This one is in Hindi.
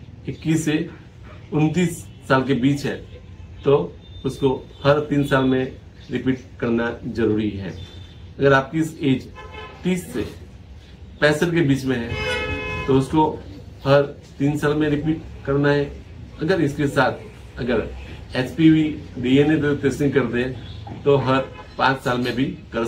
21 से 29 साल के बीच है तो उसको हर तीन साल में रिपीट करना जरूरी है अगर आपकी एज 30 से पैंसठ के बीच में है तो उसको हर तीन साल में रिपीट करना है अगर इसके साथ अगर H P V D N testing कर दे तो हर पाँच साल में भी कर